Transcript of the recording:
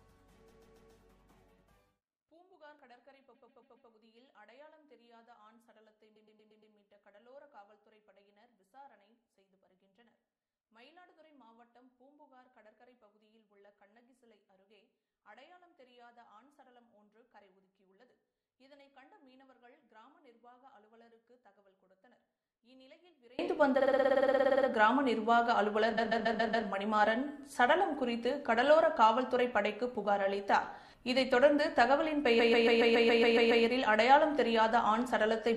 பூம்புகார் கடற்கரை பகுதியில் அடையாளம் தெரியாத ஆண் சடலத்தை மீட்ட கடலோர காவல்துறை படையினர் விசாரணை செய்து வருகின்றனர் மயிலாடுதுறை மாவட்டம் பூம்புகார் கடற்கரை பகுதியில் உள்ள கண்ணகி சிலை அருகே அடையாளம் தெரியாத ஆண் சடலம் ஒன்று கரை ஒதுக்கியுள்ளது இதனை கண்ட மீனவர்கள் கிராம நிர்வாக அலுவலருக்கு தகவல் கொடுத்தனர் இந்நிலையில் விரைந்து வந்த கிராம நிர்வாக அலுவலர் மணிமாறன் சடலம் குறித்து கடலோர காவல்துறை படைக்கு புகார் அளித்தார் இதைத் தொடர்ந்து தகவலின் பெயரில் அடையாளம் தெரியாத ஆண் சடலத்தை